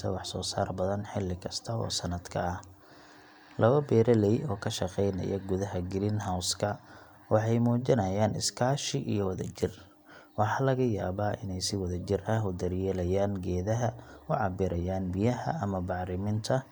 wax-soo-saar badan, xilli kasta oo sanadka ah. Laba beeraley oo ka shaqaynaya gudaha greenhouse ka waxay muujinayaan iskaashi iyo wadajir. Waxaa laga yaabaa inay si wadajir ah u daryeelayaan geedaha, u cabbirayaan biyaha ama bacriminta,